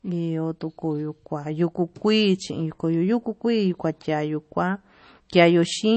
iho yuu tukuyu kua yuu kuu kui chi yukuu kui ikuachuayu kua kiayu